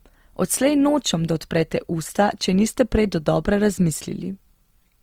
Odslej nočem, da odprete usta, če niste prej dodobra razmislili.